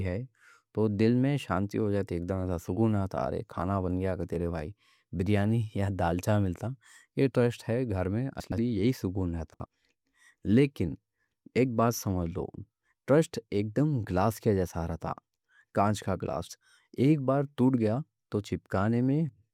ہے، تو دل میں شانتی ہو جاتی، ایک دم سکون رہتا۔ کھانا بن گیا، کہ تیرے بھائی بریانی یا دالچا ملتا، یہ ٹرسٹ ہے گھر میں اصلی، یہی سکون رہتا۔ لیکن ایک بات سمجھ لو، ٹرسٹ ایک دم گلاس کے جیسا رہتا۔ کانچ کا گلاس ایک بار ٹوٹ گیا تو چپکانے میں